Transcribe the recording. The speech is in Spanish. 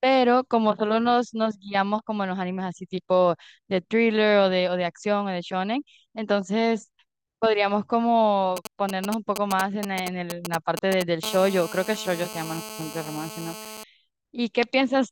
Pero como solo nos, nos guiamos como en los animes así tipo de thriller o de, o de acción o de shonen, entonces podríamos como ponernos un poco más en, la- en, el- en la parte de- del shoujo, creo que shoujo se llaman los que son de romance, ¿no? ¿Y qué piensas